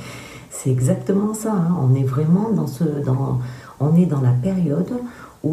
c'est exactement ça. Hein. On est vraiment dans ce. Dans, on est dans la période où